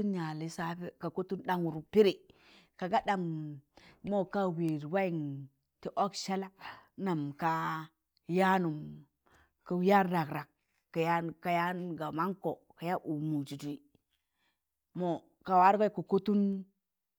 yaaj lisapi ka ɗonụd pịdị ka ga ɗam mọ ka wẹẹd wayị njọ nam ka yaanụ ịkọ yaan rag rag, kana yaan ga maụkọ ụk ma mụjịjẹ. Mọ, ka wargaị ka kọtụn